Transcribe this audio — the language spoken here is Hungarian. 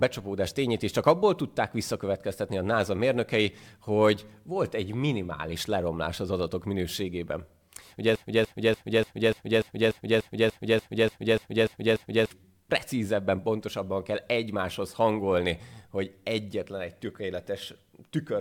becsapódás tényét is csak abból tudták visszakövetkeztetni a NASA mérnökei, hogy volt egy minimális leromlás az adatok minőségében. Ugye ez is precízebben, pontosabban kell egymáshoz hangolni, hogy egyetlen egy tökéletes